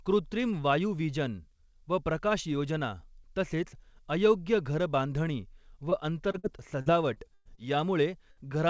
कृत्रिम वायुवीजन व प्रकाशयोजना तसेच अयोग्य घरबांधणी व अंतर्गत सजावट यामुळे घरातील